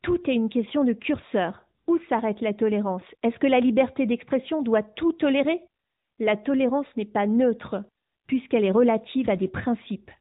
tout est une question de curseur. Où s'arrête la tolérance Est-ce que la liberté d'expression doit tout tolérer La tolérance n'est pas neutre, puisqu'elle est relative à des principes,